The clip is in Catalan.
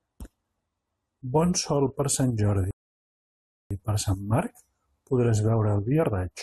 Bon sol per Sant Jordi i per Sant Marc, podràs beure el vi a raig.